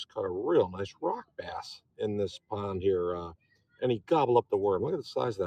caught a real nice rock bass in this pond here, uh, and he gobbled up the worm. Look at the size